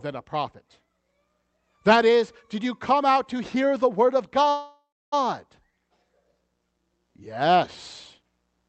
than a prophet. That is, did you come out to hear the word of God? Yes.